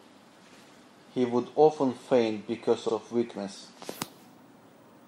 He would often faint because of weakness.